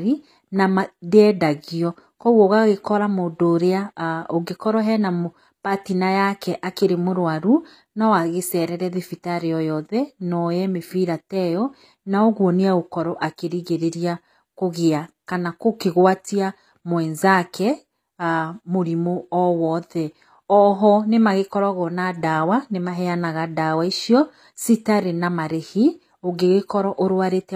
na ndĩendagio. Koguo ũgagĩkora mũndũ ũrĩa, angĩkorwo hena mũndũ partner yake akĩrĩ mũrũwaru noagĩcerere thibitarĩ oyothe na oye mĩbira ta ĩyo, na ũguo nĩegũkora akĩrigĩrĩria kũgĩa kana gũkĩgwatia mwenzake mũrimũ o wothe. Oho nĩmagĩkoragwo na ndawa, nĩmaheanaga ndawa icio citarĩ na marehi ũngĩgĩkorwo ũrwarĩte